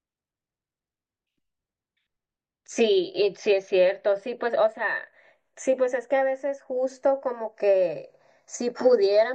sí, y sí es cierto, sí, pues, o sea, sí, pues es que a veces justo como que si pudiéramos